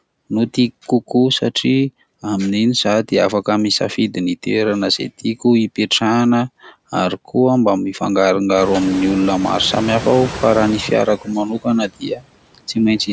no tiako kokoa satria amin'iny zaho dia afaka misafidy izay toerana tiako hipetrarana, ary koa mba mifangarongaro amin' ny olona maro samihafa aho, fa raha ny fiarako manokana dia tsy maintsy